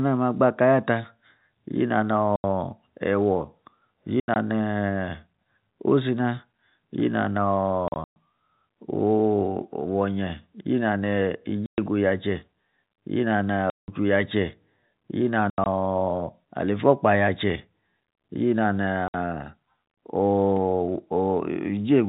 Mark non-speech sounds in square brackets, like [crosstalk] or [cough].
agba kayata. Yi na ne ewor yi nane osina yi na ne oo nu [hesitation] nlonye yi na ni ijiegu-Yache yi na nii ucha-Yache yina nioor Alifokpa-Yache yi na ni oor oor [hesitation]